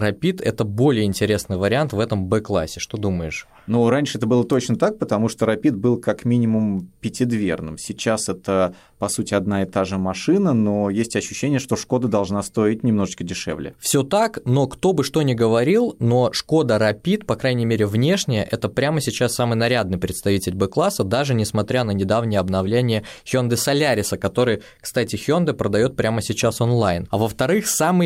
Rapid – это более интересный вариант в этом Б-классе. Что думаешь? Ну, раньше это было точно так, потому что Rapid был как минимум пятидверным. Сейчас это по сути, одна и та же машина, но есть ощущение, что Шкода должна стоить немножечко дешевле. Все так, но кто бы что ни говорил, но Шкода Rapid, по крайней мере, внешне, это прямо сейчас самый нарядный представитель B-класса, даже несмотря на недавнее обновление Hyundai Solaris, который, кстати, Hyundai продает прямо сейчас онлайн. А во-вторых, самый